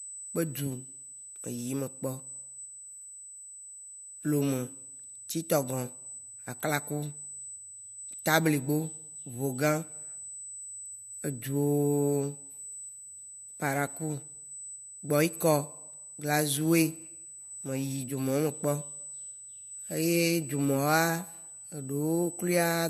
kpe dzi, me yi me kpɔ. Lome tsitɔgɔ̃, aklaku, tabligbo, vogã, edzuoo, paraku, boikɔ, glazue, nɔ yi dzume nɔ kpɔ, eye dzume wa, eɖeo klui a-